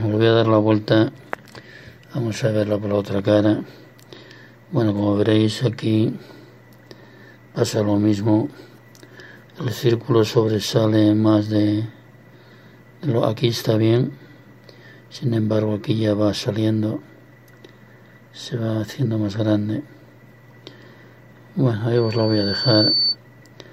le voy a dar la vuelta, vamos a verlo por la otra cara. Bueno, como veréis aquí pasa lo mismo, el círculo sobresale más de, aquí está bien, sin embargo aquí ya va saliendo, se va haciendo más grande. Bueno, ahí os lo voy a dejar.